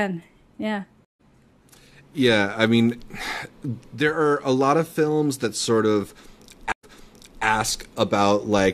Yeah. Yeah. I mean, there are a lot of films that sort of ask about like